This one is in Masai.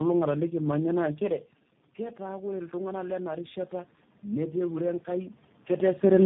nikimanya na nchere ketaa ore ltunganak lenarishata netaa eure enkai, ketaa eseremi